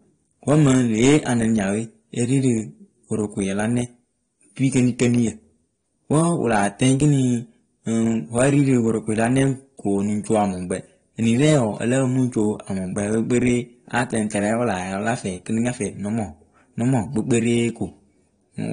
wǝ́ mɨŋ le yee ǝ lɨŋ niawe e ri rɨ worokoe la nɛŋ pikenikeniyǝ wǝ́ wɨ laa tɛŋ ekini ǝŋ wǝ́ e ri rɨ worokoe la nɛŋ ko ǝ lɨŋ co amʊŋkpɛ enire wǝǝ ǝ lǝ pǝ mɨŋ co amɔŋkpǝ kpekpere a tɛŋ tɨrɛ wɨ laa ya rɨ wɨ la fɛɛ kɨ nɨ nya fɛɛ nɨ mɔŋ. Nɨ mɔŋ kpekpere ko